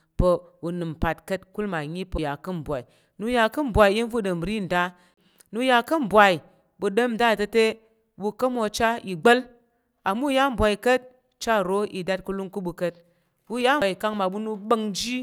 Pa̱ unəm mpat ka̱t ka̱kul ma nyi pa̱ nya ka̱ mbwai nya ka̱ mbwai iyi nva̱ uɗom va̱ nda nya ka̱ mbwai ɓu dan nda te te bu kan oche i bal ama uya bwai kat uche ro idat kolung kabukat uya nbwai kang nmabu nubongji